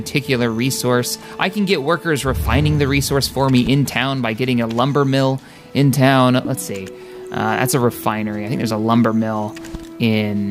particular resource. I can get workers refining the resource for me in town by getting a lumber mill in town. Let's see, uh, that's a refinery. I think there's a lumber mill in